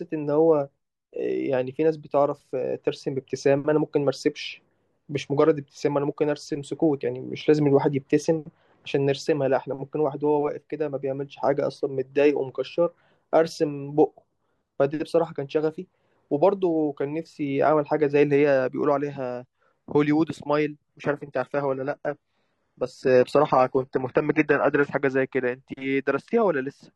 ان هو آه، يعني في ناس بتعرف آه، ترسم بابتسامة انا ممكن ما ارسمش مش مجرد ابتسامة انا ممكن ارسم سكوت يعني مش لازم الواحد يبتسم عشان نرسمها لا احنا ممكن واحد وهو واقف كده ما بيعملش حاجة اصلا متضايق ومكشر ارسم بقه فدي بصراحة كان شغفي وبرضه كان نفسي أعمل حاجة زي اللي هي بيقولوا عليها هوليوود سمايل مش عارف أنت عارفاها ولا لأ بس بصراحة كنت مهتم جدا أدرس حاجة زي كده أنت درستيها ولا لسه؟